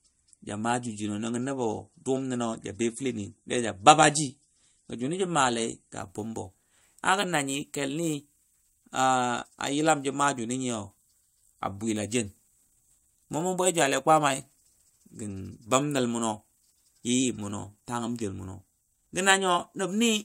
ja ma jə jinɔ nəngo nəbo dʊʊmo ba ja babaji gɔ jʊni ja malai a bumbo agə na nyi kel ni jə ma jʊni a bwila jen nəngo mɔ mʊ bwe jwalle mmɔkwaamai bəm nəlmʊnɔ tagəm joul. mʊnɔ gə nanyɔ nəbni